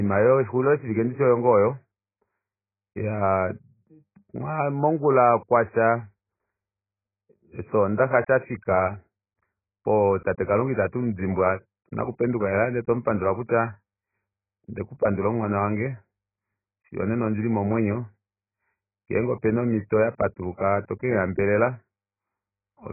oinima yexulilo shivike ndishi oyo ngoo oyo iyaa mongula kwasha oshondaxa shafika opo tatekalunga itamudimbwa otuna okupenduka lela lela ndee tomupandula kutya onde kupandula omuhona wange fiyo onena ondili momwenyo ngenge opena omitoyapatuluka tokemuhambelela